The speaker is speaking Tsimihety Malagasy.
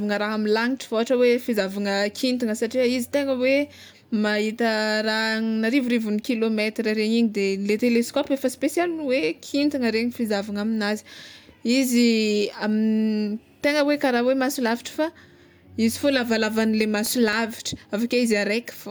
raha amy lagnitry ôhatra hoe fizahavana kintana satria izy tegna hoe mahita raha agnarivorivony kilometra regny igny, de le teleskaopy efa spesialy hoe kintana regny fô zahavana aminazy, izy amin'ny tegna hoe kara hoe masolavitra fa izy fô lavalavanle masolavitra aveke izy araiky fô.